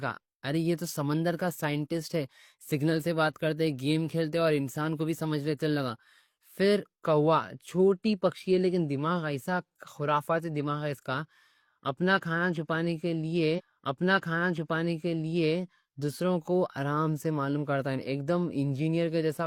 کا۔ ارے یہ تو سمندر کا سائنٹسٹ ہے، سگنل سے بات کرتے ہیں، گیم کھیلتے ہیں اور انسان کو بھی سمجھ لیتے۔ پھر کوا چھوٹا پرندہ ہے، لیکن دماغ ایسا خرافی سا؛ اس کا اپنا کھانا چھپانے کے لیے دوسروں کو آرام سے معلوم کرتا، ایک دم انجینئر کے جیسا